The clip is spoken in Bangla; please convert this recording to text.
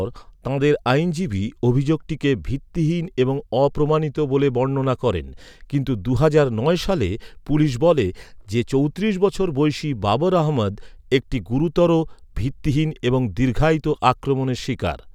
তাঁদের আইনজীবী অভিযোগটিকে "ভিত্তিহীন এবং অপ্রমাণিত" বলে বর্ণনা করেন। কিন্তু দুহাজার নয় সালে পুলিশ বলে যে, চৌত্রিশ বছর বয়সি বাবর আহমেদ "একটি গুরুতর, ভিত্তিহীন এবং দীর্ঘায়িত" আক্রমণের শিকার।